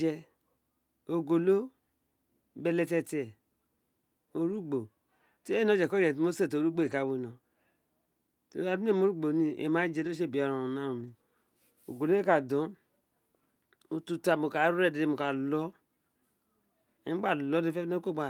ogolo belele orugbo ti a ne oje ki oje ti mọ̄ se tr orugbo ēē ka wino mo ma gin mi éè mu orugbo ni dr mo ma je dr o ka tse biarun na arun mi ogolo we ka dun utula mo ka ri éé dede mo ka lọ́ọ́ ema